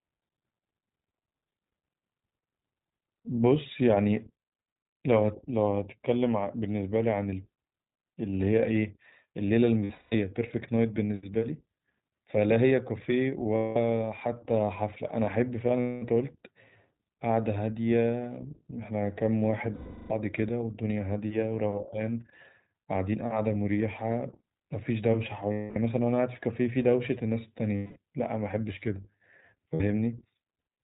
بص يعني لو هت... لو هتتكلم ع- بالنسبة لي عن ال- اللي هي ايه الليلة المثالية بيرفكت نايت بالنسبة لي فلا هي كافيه ولا حتى حفلة أنا أحب فعلا أنت قلت قعدة هادية إحنا كام واحد بعض كده والدنيا هادية وروقان قاعدين قعدة مريحة مفيش دوشة حوالينا يعني مثلا أنا قاعد في كافيه في دوشة الناس التانية لا ما أحبش كده فاهمني